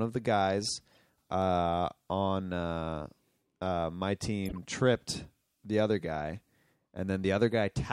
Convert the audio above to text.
of the guys uh, on uh, uh, my team tripped the other guy, and then the other guy